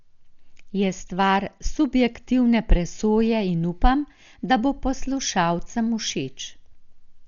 Je stvar subjektivne presoje in upam, da bo poslušalcem všeč.